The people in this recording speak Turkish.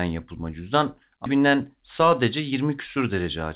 yapılma cüzdan cebinden sadece 20 küsür derece